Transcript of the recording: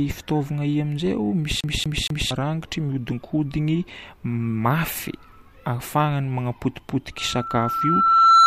fitaovagna io amin'izay misy maragnitry ahodinkodiny mafy ahafahany manapotipotiky sakafo io ary